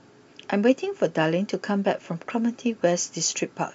I'm waiting for Darlene to come back from Clementi West Distripark